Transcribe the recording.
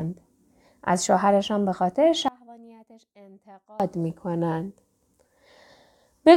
از شوهرشان به خاطر شهوانیتش انتقاد می کنند. به